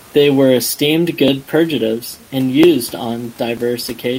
They were esteemed good purgatives, and used on diverse